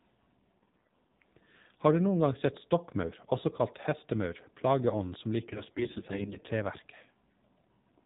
Har du noen gang sett stokkmaur, også kalt hestemaur, plageånden som liker å spise seg inn i treverket?